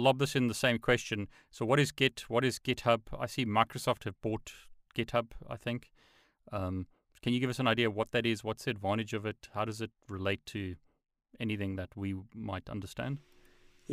lob this in the same question. So, what is Git? What is GitHub? I see Microsoft have bought GitHub, I think. Um, can you give us an idea what that is? What's the advantage of it? How does it relate to anything that we might understand?